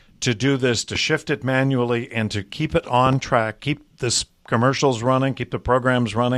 to do this, to shift it manually and to keep it on track, keep the commercials running, keep the programs running,